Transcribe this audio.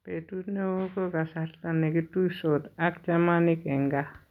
Betut ne oo ko kasarta ne kituisot ak chamanik eng kaa.